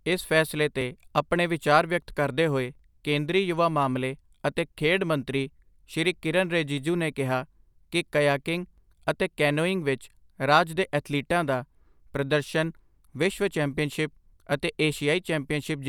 ਇਸ ਫੈਸਲੇ ਤੇ ਆਪਣੇ ਵਿਚਾਰ ਵਿਅਕਤ ਕਰਦੇ ਹੋਏ, ਕੇਂਦਰੀ ਯੁਵਾ ਮਾਮਲੇ ਅਤੇ ਖੇਡ ਮੰਤਰੀ ਸ਼੍ਰੀ ਕਿਰੇਨ ਰਿਜਿਜੂ ਨੇ ਕਿਹਾ ਕੀ ਕਯਾਕਿੰਗ ਅਤੇ ਕੈਨੋਇੰਗ ਵਿੱਚ ਰਾਜ ਦੇ ਐਥਲੀਟਾਂ ਦਾ ਪ੍ਰਦਰਸ਼ਨ ਵਿਸ਼ਵ ਚੈਂਪੀਅਨਸ਼ਿਪ ਅਤੇ ਏਸ਼ੀਆਈ ਚੈਂਪੀਅਨਸ਼ਿਪ